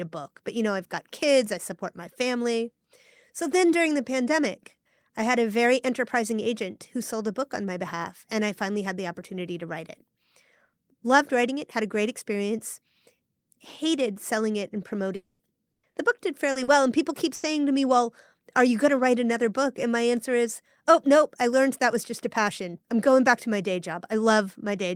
a book. But you know, I've got kids, I support my family. So then during the pandemic, I had a very enterprising agent who sold a book on my behalf, and I finally had the opportunity to write it. Loved writing it, had a great experience, hated selling it and promoting The book did fairly well, and people keep saying to me, well, are you going to write another book? And my answer is, oh, nope, I learned that was just a passion. I'm going back to my day job. I love my day